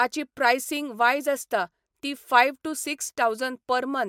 ताची pricing wise आसता ती five to six thousand per month